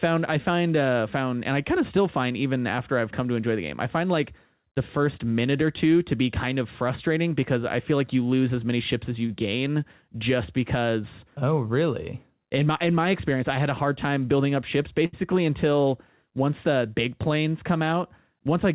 found, I find, uh, found, and I kind of still find even after I've come to enjoy the game, I find like the first minute or two to be kind of frustrating because I feel like you lose as many ships as you gain just because. Oh, really? In my in my experience, I had a hard time building up ships basically until once the big planes come out. Once I